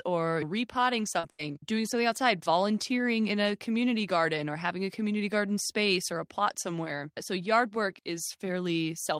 or repotting something, doing something outside, volunteering in a community garden or having a community garden space or a plot somewhere. So yard work is fairly